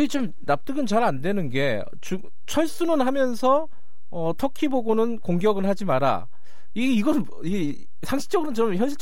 좀 납득은 잘 안 되는 게 주, 철수는 하면서 어, 터키 보고는 공격은 하지 마라. 이 이건 이 상식적으로는 좀 현실적으로